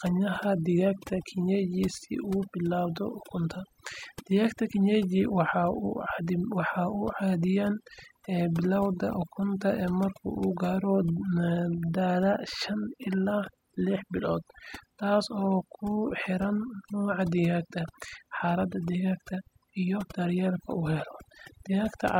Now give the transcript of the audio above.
qaadanaysaa digaaga kienyeji si uu u bilaabo ukunta? Digaaga kienyeji waxa uu caadiyan bilaabaa ukunta marka uu gaaro da’da shan ilaa lix bilood, taas oo ku xiran nooca digaagga, xaaladda deegaanka, iyo daryeelka uu helo. Digaagga